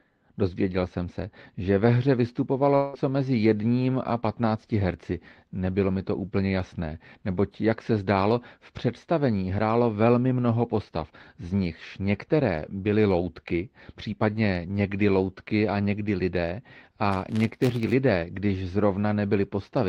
Dozvěděl jsem se, že ve hře vystupovalo něco mezi jedním a 15 herci. Nebylo mi to úplně jasné, neboť, jak se zdálo, v představení hrálo velmi mnoho postav, z nichž některé byly loutky, případně někdy loutky a někdy lidé, a někteří lidé, když zrovna nebyly postavy,